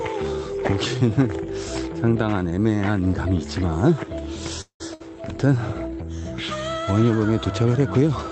보기에는 상당한 애매한 감이 있지만, 일단, 원효봉에 도착을 했고요.